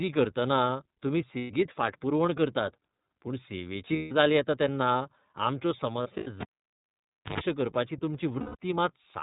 करतना तुमी सेगीत फाटपुरवण करतात पूण सेवेची गजाल येता तेन्ना आमच्यो समस्या जाय करपाची तुमची वृत्ती मात